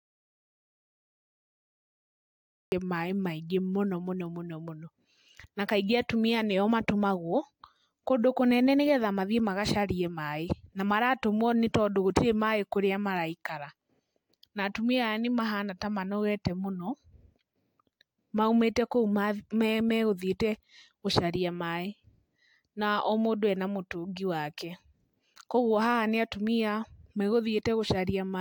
maaĩ maingĩ mũno mũno mũno. Na kaingĩ atumia nĩo matũmagwo kũndũ kũnene nĩgetha mathiĩ magacarie maaĩ, na maratũmwo tondũ gũtirĩ maaĩ kũrĩa maraikara. Na atumia aya nĩmahana ta manogete mũno, maumĩte kũu magũthiĩte gũcaria maaĩ na o mũndũ ena mũtũngi wake. Koguo haha nĩ atumia megũthiete gũcaria